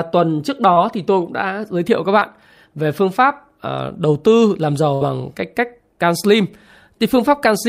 tuần trước đó thì tôi cũng đã giới thiệu các bạn về phương pháp uh, đầu tư làm giàu bằng cách cách can slim thì phương pháp can